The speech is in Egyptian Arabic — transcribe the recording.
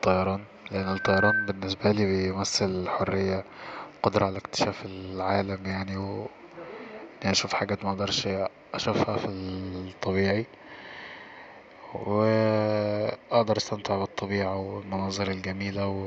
الطيران لأن الطيران بالنسبالي بيمثل حرية القدرة على اكتشاف العالم يعني وإني اشوف حجات مقدرش أشوفها فالطبيعي و اقدر استمتع بالطبيعة والمناظر الجميلة